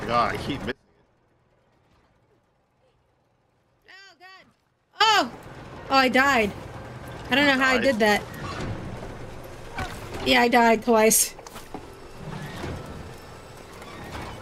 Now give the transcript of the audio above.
god, I keep missing Oh! Oh, I died. I don't know how I did that. Yeah, I died twice.